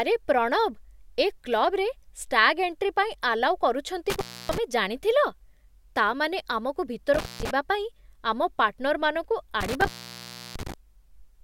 ଆରେ ପ୍ରଣବ, ଏ କ୍ଲବ୍‌ରେ ଷ୍ଟାଗ୍ ଏଣ୍ଟ୍ରି ପାଇଁ ଆଲାଉ କରୁଛନ୍ତି ତମେ ଜାଣିଥିଲ? ତା' ମାନେ ଆମକୁ ଭିତରକୁ ଯିବା ପାଇଁ ଆମ ପାର୍ଟନରମାନଙ୍କୁ